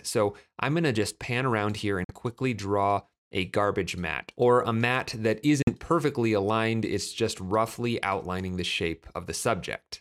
So I'm gonna just pan around here and quickly draw a garbage matte, or a matte that isn't perfectly aligned, it's just roughly outlining the shape of the subject.